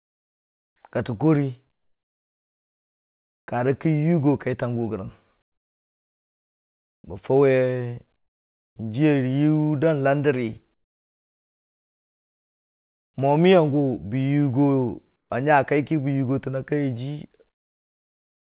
kattəkori ka rə kə yiigo kai tangʊ gəri, bə faʊwi jiiya yo da landə ri, mwami a gʊ, bə nya kai ki bə yogotəng ajii.